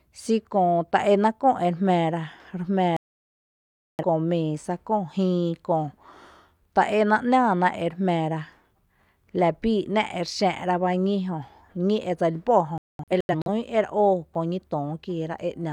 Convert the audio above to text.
xí köö ta e náa’ nⱥⱥ ná re jmⱥⱥ ra, re jmⱥⱥ köö méesa köö jïí köö, ta énáa’ nⱥⱥ ná e re jmⱥⱥ ra la bii ‘ nⱥ’ ere xⱥⱥ’ ra bá ñi jö, ñí edse li bó ela nún ere óo köö ñí töó kieera e